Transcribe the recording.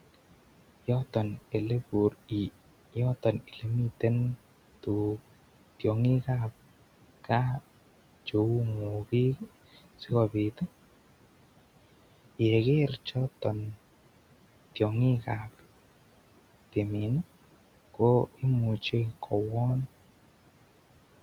yoton elemiten tiong'ik ab gaa cheu ng'okik asikobit yeker choton tiong'ik ab timin ii ko imuche kowon